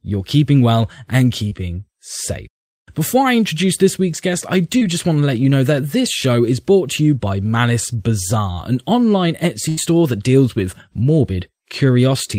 you're keeping well and keeping safe. Before I introduce this week's guest, I do just want to let you know that this show is brought to you by Malice Bazaar, an online Etsy store that deals with morbid curiosities